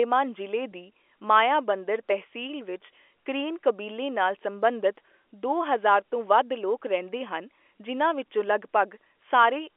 ਅੰਡੇਮਾਨ ਜ਼ਿਲ੍ਹੇ ਦੀ ਮਾਯਾਬੰਦਰ ਤਹਿਸੀਲ ਵਿੱਚ ਕਰੇਨ ਕਬੀਲੇ ਨਾਲ ਸਬੰਧਤ ਦੋ ਹਜ਼ਾਰ ਤੋਂ ਵੱਧ ਲੋਕ ਰਹਿੰਦੇ ਹਨ, ਜਿਨ੍ਹਾਂ ਵਿੱਚੋਂ ਲਗਭਗ ਸਾਰੇ